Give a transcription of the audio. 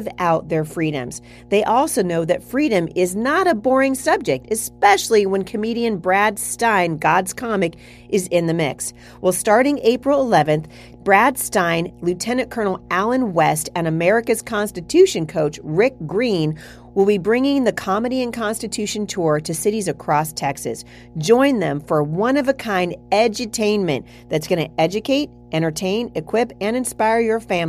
out their freedoms. They also know that freedom is not a boring subject, especially when comedian Brad Stine, God's comic, is in the mix. Well, starting April 11th, Brad Stine, Lieutenant Colonel Allen West, and America's Constitution coach Rick Green will be bringing the Comedy and Constitution tour to cities across Texas. Join them for one of a kind edutainment that's going to educate, entertain, equip, and inspire your family